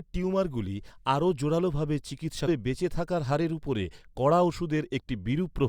টিউমারগুলি আরও জোরালো ভাবে চিকিৎসা বেঁচে থাকার হারের উপরে কড়া ওষুধের একটি বিরূপ